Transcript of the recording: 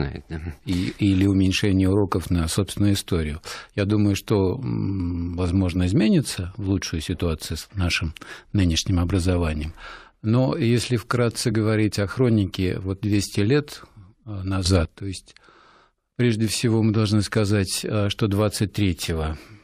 знает. Да? И, или уменьшение уроков на собственную историю. Я думаю, что, возможно, изменится в лучшую ситуацию с нашим нынешним образованием. Но если вкратце говорить о хронике вот 200 лет э, назад, то есть прежде всего мы должны сказать, э, что 23